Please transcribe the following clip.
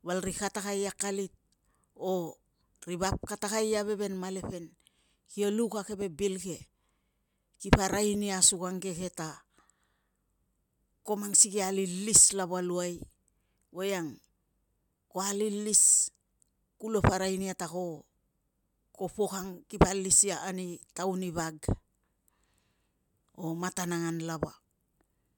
val ri katakai i akalit o ri vap katakai i aivevenf malapen kio luk a keve bil ke, kipa arai nia asukang ke ta, ko mang sikei a alilis laba luai voiang ko alilis kulapo arai nia ta ko pok ang kipa alis ia ani taun i vag, o matan angan lava.